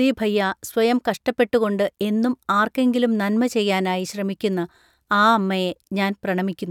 ഭൈയാ സ്വയം കഷ്ടപ്പെട്ടുകൊണ്ട് എന്നും ആര്‍ക്കെങ്കിലും നന്മചെയ്യാനായി ശ്രമിക്കുന്ന ആ അമ്മയെ ഞാന്‍ പ്രണമിക്കുന്നു.